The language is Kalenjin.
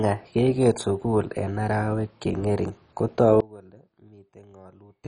keker sukul eng' arawek che ng'ering' kotau kole mito ng'alutik